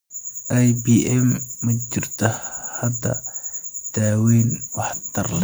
IBM ma jirto hadda daawayn waxtar